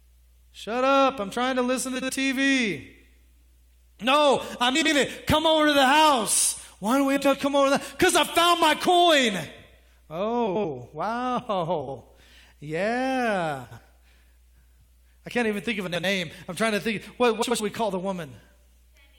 Shut up, I'm trying to listen to the TV. No, I mean it. Come over to the house. Why do we have to come over to that? Because I found my coin. Oh, wow. Yeah. I can't even think of a name. I'm trying to think. What, what should we call the woman?